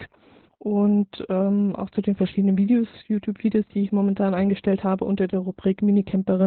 Und ähm, auch zu den verschiedenen Videos, YouTube-Videos, die ich momentan eingestellt habe unter der Rubrik Minicamperin.